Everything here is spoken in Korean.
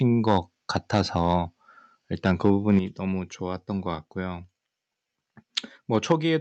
것 같아서 일단 그 부분이 너무 좋았던 것 같고요. 뭐 초기에도